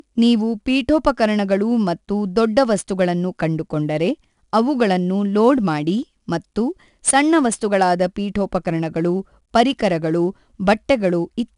ನೀವು ಪೀಠೋಪಕರಣಗಳು ಮತ್ತು ದೊಡ್ಡ ವಸ್ತುಗಳನ್ನು ಕಂಡುಕೊಂಡರೆ, ಅವುಗಳನ್ನು ಲೋಡ್ ಮಾಡಿ ಮತ್ತು ಸಣ್ಣ ವಸ್ತುಗಳಾದ ಪೀಠೋಪಕರಣಗಳು, ಪರಿಕರಗಳು, ಬಟ್ಟೆಗಳು